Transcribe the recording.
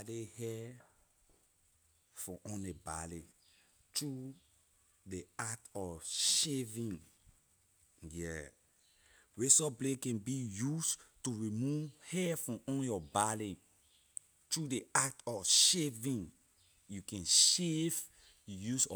body hair from on ley body true the act of shaving yeah razor blade can be use to remove hair from on your body true the act of shaving you can shave you use a